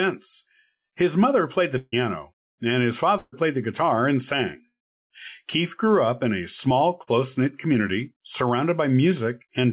events. His mother played the piano, and his father played the guitar and sang. Keith grew up in a small, close knit community surrounded by music and